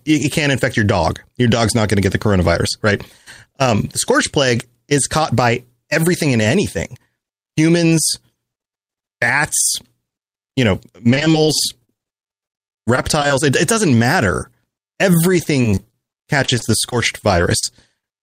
it can infect your dog. Your dog's not going to get the coronavirus, right? Um, the scorched Plague is caught by everything and anything humans, bats, you know, mammals, reptiles. It, it doesn't matter. Everything catches the scorched virus.